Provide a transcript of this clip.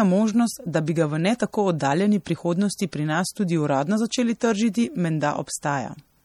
možnost, da bi ga v ne tako oddaljeni prihodnosti pri nas tudi uradno začeli tržiti, menda obstaja.